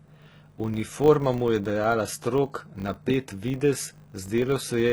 Uniforma mu je dajala strog, napet videz, zdelo se je,